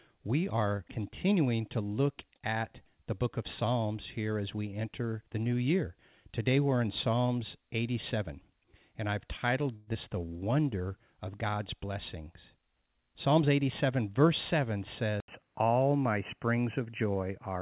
We are continuing to look at the book of Psalms here as we enter the new year. Today we're in Psalms 87, and I've titled this The Wonder of God's Blessings. Psalms 87, verse 7 says, All my springs of joy are in